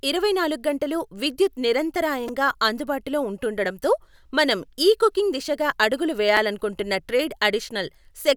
ఇరవైనాలుగు గంటలూ విద్యుత్ నిరంతరాయంగా అందుబాటులో ఉంటుండడంతో మనం ఈ కుకింగ్ దిశగా అడుగులు వేయాలనుకుంటున్న ట్రేడ్ అడిషనల్